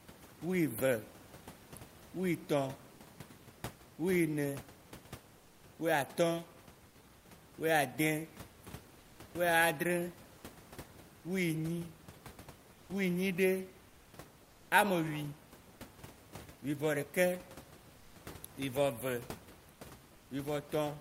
wuieve, wuietɔ, wuiene, wuiatɔ, wuiade, wuiadre, wuienyi, wuienyiɖe, amewui, wuivɔɖeke, wuivɔve, wuivɔtɔ̃,